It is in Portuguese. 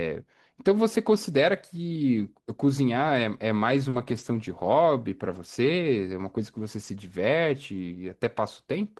Então você considera que cozinhar é, é mais uma questão de hobby para você? É uma coisa que você se diverte e até passa o tempo?